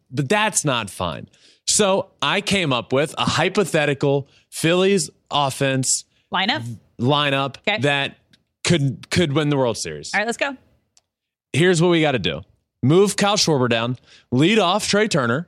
but that's not fine. So I came up with a hypothetical Phillies offense lineup lineup okay. that could could win the World Series. All right, let's go. Here's what we got to do: move Kyle Schwarber down, lead off Trea Turner,